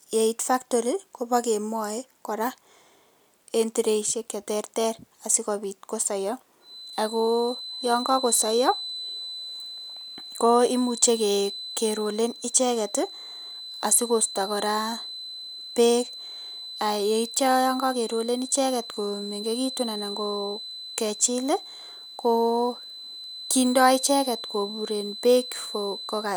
olebakemae korÃ a en treishek cheterter asikobit kosaya ako yangasayok ko imuche korolen ichenken sikosta bek yetyo yangagerolen icheket komengekitun anan kechil kendoinicheket koburen bek en